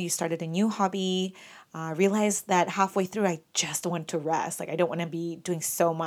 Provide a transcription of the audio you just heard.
you started a new hobby. Uh, realized that halfway through, I just want to rest. Like I don't want to be doing so